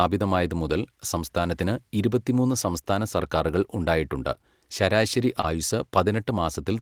സ്ഥാപിതമായതു മുതൽ സംസ്ഥാനത്തിന് ഇരുപത്തിമൂന്ന് സംസ്ഥാന സർക്കാരുകൾ ഉണ്ടായിട്ടുണ്ട്, ശരാശരി ആയുസ്സ് പതിനെട്ട് മാസത്തിൽ